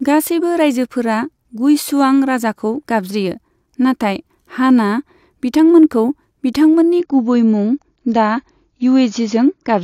गासैबो रायजोफोरा गुइशुआं राजाखौ गाबज्रियो, नाथाय हानआ बिथांमोनखौ बिथांमोननि गुबै मुं दा युएझीजों